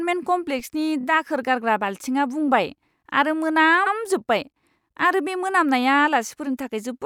apartment कम्प्लेक्सनि दाखोर गारग्रा बालथिङा बुंबाय आरो मोनामजोब्बाय आरो बे मोनामनाया आलासिफोरनि थाखाय जोबोद